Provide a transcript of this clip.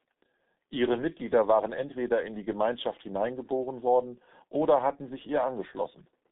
Ihre Mitglieder waren entweder in die Gemeinschaft hineingeboren worden oder hatten sich ihr angeschlossen.